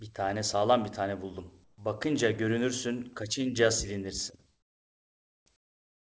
Bir tane sağlam bir tane buldum. Bakınca görünürsün, kaçınca silinirsin.